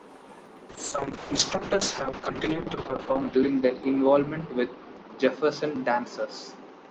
Some instructors have continued to perform during their involvement with the Jefferson Dancers.